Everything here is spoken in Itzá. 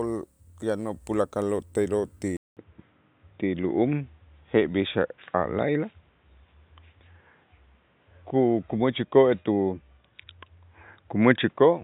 yanoo' tulakaloo' te'lo' ti- ti lu'um jeb'ix a' ka' layla ku- kumächikoo' etu kumächikoo'